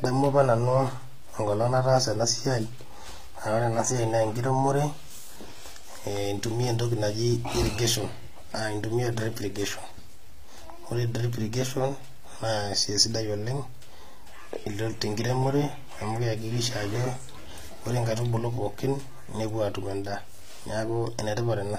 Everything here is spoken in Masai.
Kadamu apa nanu enkolong nataasa enasiai, ah ore enasiai naa enkiremore, intumia entoki naji irrigation. Intumia drip irrigation. Ore drip irrigation, naa esiai sidai oleng, tenkiremore amu keakikisha ajo ore nkaitubulu pookin nepuo atum endaa. Neeku enetipat